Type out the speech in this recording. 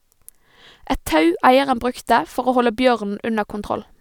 Et tau eieren brukte for å holde bjørnen under kontroll.